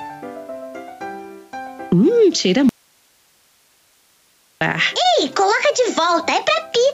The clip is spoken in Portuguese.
Hum, tira provar. Ei, coloca de volta, é pra pizza.